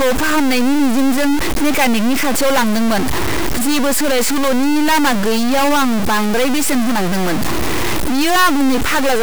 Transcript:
फाहामनायनि मिजिंजों मेकानिकनि खाथियाव लांदोंमोन, जेबो सोलाय सोल'नि लामा गैयैआव आं बांद्राय बेसेन होनांदोंमोन। बेयो आबुङै फाग्ला